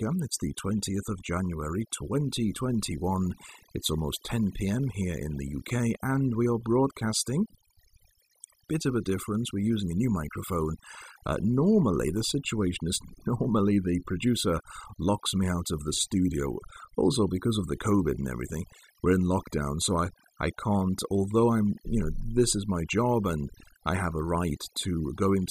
It's the 20th of January 2021. It's almost 10 pm here in the UK, and we are broadcasting bit of a difference. We're using a new microphone. Uh, normally, the situation is normally the producer locks me out of the studio. Also, because of the COVID and everything, we're in lockdown, so I, I can't, although I'm, you know, this is my job and I have a right to go into